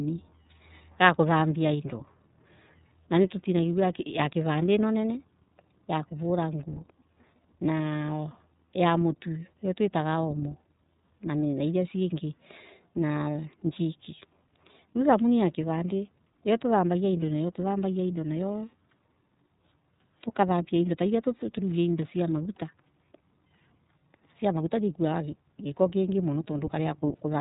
ga kuthambia indo na iria nene ya kuvura nguo na yam utu io twitaga omo na njiki, Riu thamuni ya kivande io tuthambagia indo nayo tukathambia nayo indo cia maguta indo cia maguta nikuaga giko kingi muno nwa